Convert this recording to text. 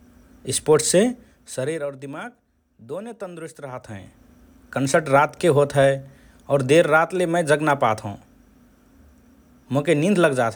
। स्पोर्ट्ससे शरीर और दिमाक दोने तन्दुरुस्त रहत हए । कन्सर्ट रातके होत हए और देर रातले मए जग ना पात हओं मोके निध लग्जात